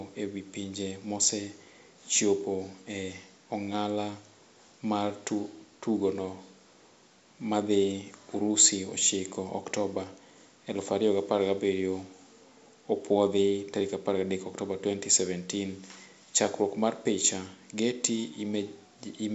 ewi pinje mose chiopo e ong'ala mar tugono madhi Urusi 9 Oktoba 2017 opuodhi 13 Oktoba 2017 chakruok mar picha, Getty